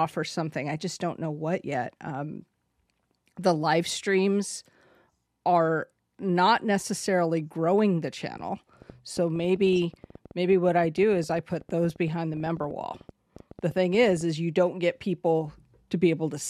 offer something. I just don't know what yet. Um, the live streams are not necessarily growing the channel. So maybe maybe what I do is I put those behind the member wall. The thing is is you don't get people to be able to